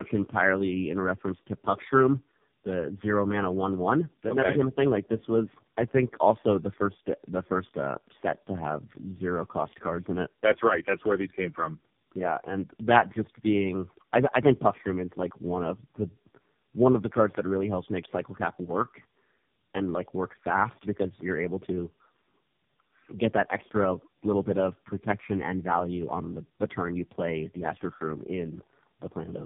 much entirely in reference to Puff Shroom, the zero mana one one that okay. became a thing. Like this was, I think, also the first the first uh, set to have zero cost cards in it. That's right. That's where these came from. Yeah, and that just being I, th- I think Puff's is like one of the one of the cards that really helps make Cycle Cap work and like work fast because you're able to get that extra little bit of protection and value on the, the turn you play the Astro Shroom in the Planet of